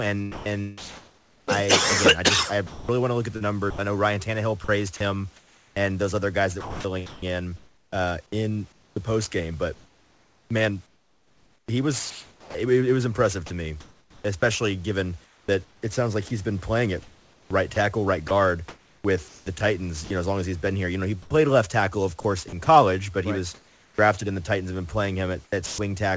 and and I again, I just I really want to look at the numbers. I know Ryan Tannehill praised him and those other guys that were filling in uh, in the post game, but man, he was it, it was impressive to me, especially given that it sounds like he's been playing it right tackle, right guard with the Titans, you know, as long as he's been here. You know, he played left tackle, of course, in college, but he right. was drafted in the Titans. Have been playing him at, at swing